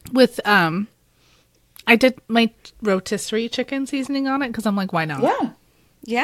With um, I did my rotisserie chicken seasoning on it because I'm like, why not? Yeah. Yeah,